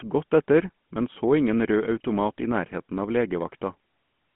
godt etter, men så ingen rød automat i nærheten av legevakta.